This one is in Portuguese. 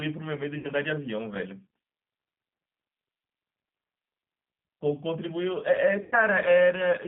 pro meu medo andar de avião, velho. Con- Contribuiu. É, é, cara, era